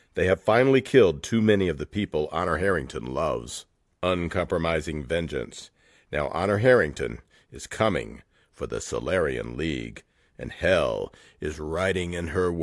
They have finally killed too many of the people Honor Harrington loves. Uncompromising vengeance. Now Honor Harrington is coming for the Solarian League, and hell is riding in her